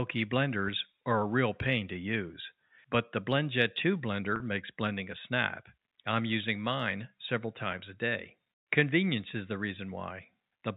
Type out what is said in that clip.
bulky blenders are a real pain to use, but the BlendJet 2 blender makes blending a snap. I'm using mine several times a day. Convenience is the reason why. The